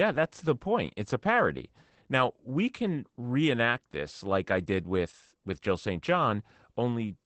Yeah, that's the point. It's a parody. Now, we can reenact this like I did with, with Jill St. John, only